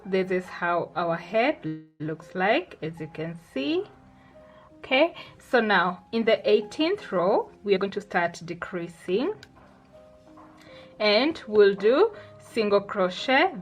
this is how our head looks like as you can see okay so now in the 18th row, we are going to start decreasing and we'll do single crochet,